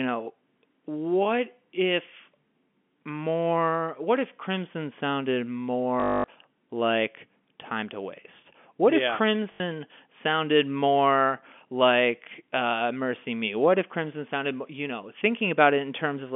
know, what if more what if Crimson sounded more like time to waste? What if Crimson sounded more like uh, Mercy Me? What if Crimson sounded, you know, thinking about it in terms of